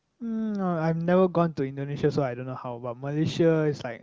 um no I've never gone to Indonesia so I don't know how about Malaysia is like